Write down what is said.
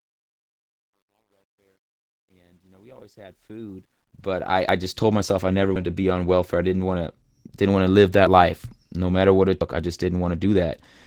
uh, who was on welfare. And, you know, we always had food, but I, I just told myself I never wanted to be on welfare. I didn't want to didn't want to live that life no matter what it took. I just didn't want to do that.